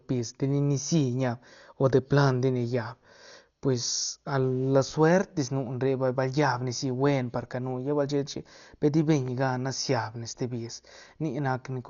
bropis tidi nicií ñaab o de plan ti ne llab pues al la suert tis nu re vay bal llab nicií buen par canu lla bal sheta chic pe ti beñ gan la siabne ste bis nic nac ni